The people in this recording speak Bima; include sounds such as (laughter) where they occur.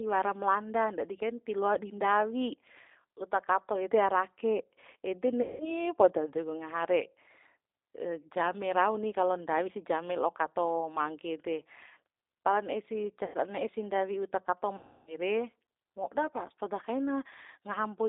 tiwaram landa ndadi kain ti loa di ndawi uta kato ede ara ake ede ne'e poda de ku ngaha re (hesitation) jame raun ni kalo ndawi sih jame la'o kato mangge de pala ne'esih cara ne'e sih ndawi uta kato re moda pa sapoda kaina ngaha